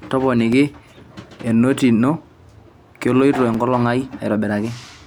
toponiki enoti ajo keloito enkolong aai aitobiraki